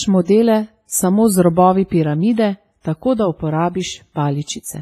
modele samo z robovi piramide, tako da uporabiš paličice.